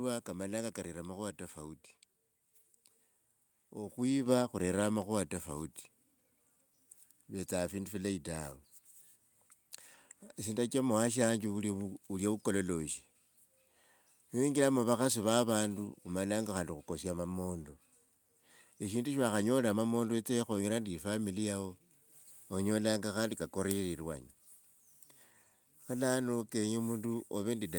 kamalanga karela makhuva tofauti, okhwiva khurela makhuva tofauti, shifivetsa fundu fulayi tawe esie ndachama owashange ulia ukololoshe. Niwinjila muvakhasi va vandu, omalanga khandi okhukosia mamondo eshindu siwakhanyorira amamondo wiche wekhoyera nende efamili yeuwo, onyolanga khandi kakorile ilwanyi kho lano kenya omundu ove ne